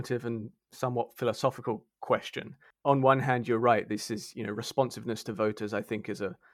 and somewhat philosophical question. On one hand, you're right. This is, you know, responsiveness to voters, I think, is a,